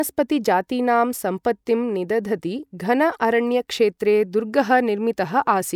वनस्पतिजातीनां सम्पत्तिं निदधति घन अरण्य क्षेत्रे दुर्गः निर्मितः आसीत्।